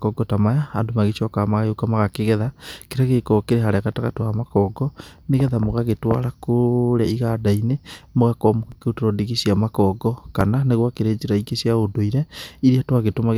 makongo ta maya andũ magĩcokaga magagĩũka magakĩgetha kĩrĩa gĩgĩkoragwo kĩharĩa gatagatĩ ka makongo, nĩ getha mũgagĩtwara kũria iganda-inĩ mũgakorwo mũkĩrutĩrwo ndigi cia makongo. Kana nĩ gwakĩrĩnjĩra ingĩ cia ũndũire iria twagĩtũmagĩra